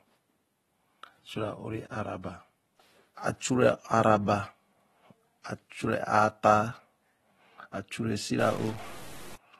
chuu reē ā-ō re aā raba, a chuu reē aā ra ba, a- chuu reē aā ttaā, a- chuu reē siē ra ō,